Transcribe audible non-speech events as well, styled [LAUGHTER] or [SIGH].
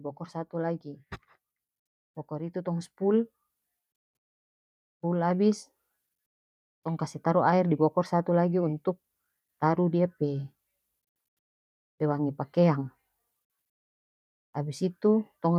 bokor satu lagi [NOISE] bokor itu tong spul spul abis tong kase taruh aer di bokor satu lagi untuk taruh dia pe pewangi pakeang [NOISE] abis itu tong